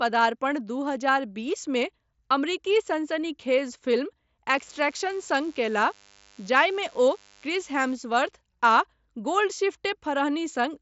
पदार्पण दू हजार बीस मे अमरिकी सनसनीखेज फिल्म एक्सट्रैक्शन सङ्ग कयलाह, जाहिमे ओ क्रिस हेम्सवर्थ आ गोल्डशिफ्टे फरहनी सङ्ग